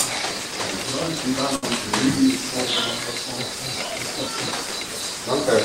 Donc